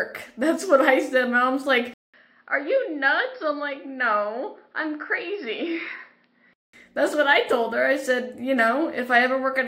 That's what I said. My mom's like, are you nuts? I'm like, no, I'm crazy. That's what I told her. I said, you know, if I ever work at